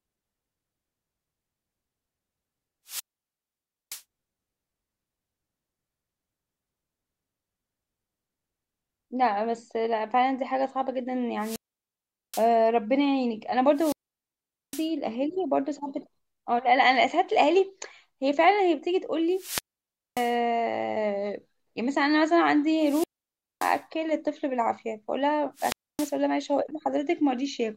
لا بس لا فعلا دي حاجة صعبة جدا يعني آه، ربنا يعينك انا برضو الاهالي برضو ساعات بت- اه لا لا انا ساعات الاهالي هي فعلا هي بتيجي تقول آه يعني مثلا انا مثلا عندي اكل الطفل بالعافية فاقول لها اقول لها معلش هو ابن حضرتك ما رضيش ياكل